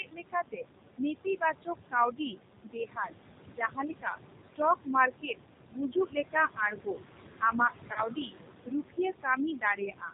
ᱪᱮᱫ ᱞᱮᱠᱟᱛᱮ ᱱᱮᱛᱤᱵᱟᱪᱚᱠ ᱠᱟᱹᱣᱰᱤ ᱵᱮᱦᱟᱞ, ᱡᱟᱸᱦᱟ ᱞᱮᱠᱟ ᱮᱥᱴᱚᱠ ᱢᱟᱨᱠᱮᱴᱨᱮ ᱜᱩᱡᱩᱜ ᱞᱮᱠᱟ ᱟᱲᱜᱚ ᱾ ᱟᱢᱟᱜ ᱠᱟᱹᱣᱰᱤ ᱨᱩᱠᱷᱟᱹᱭᱟᱹ ᱠᱟᱹᱢᱤ ᱫᱟᱲᱮᱭᱟᱼᱟ